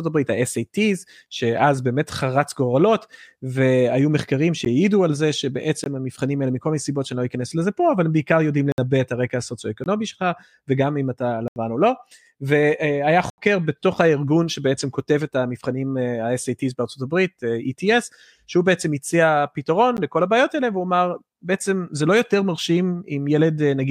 הברית, ה-SATs, שאז באמת חרץ גורלות, והיו מחקרים שהעידו על זה שבעצם המבחנים האלה, מכל מיני סיבות שאני לא אכנס לזה פה, אבל הם בעיקר יודעים לנבא את הרקע הסוציו-אקונומי שלך, וגם אם אתה לבן או לא. והיה חוקר בתוך הארגון שבעצם כותב את המבחנים ה-SATs בארצות הברית, ETS, שהוא בעצם הציע פתרון לכל הבעיות האלה, והוא אמר בעצם זה לא יותר מרשים אם ילד אה, נגיד